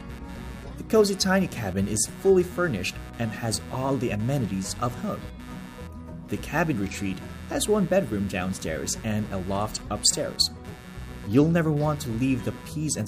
the cozy tiny cabin is fully furnished and has all the amenities of home. The cabin retreat has one bedroom downstairs and a loft upstairs. You'll never want to leave the peace and